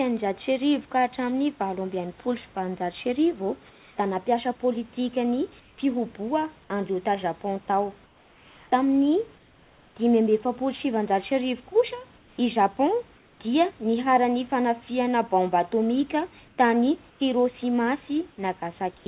eninjato sy arivo ka hatramin'ny valo amby enimpolo sy valonjato sy arivo ô da nampiasa politikan'ny ny fihoboa andreo ta Japon tao. Tamin'ny dimy amby efapolo sy sivanjato sy arivo kosa i Japon dia niharan'ny fanafihana baomba atômika tany Hirosima sy Nagasaki.